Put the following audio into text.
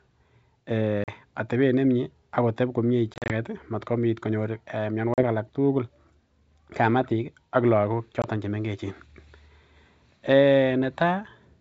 atebet nemie akoteb komie ichek motkobit konyor mianikig alak tugul kamatik ak lakog chemengechen netai